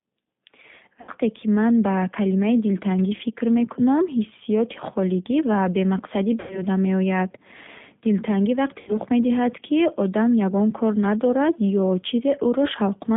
Вақте ки ман ба калимаи дилтангӣ фикр мекунам, ҳиссиёти холигӣ ва бемақсадӣ ёдам меояд. Дилтангӣ вақте рух медиҳад, ки одам ягон кор надорад ё чизе ӯро шавқманд